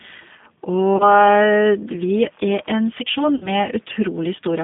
Og d vi er en seksjon med utrolig stor